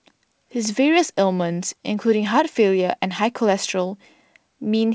his various ailments including heart failure and high cholesterol mean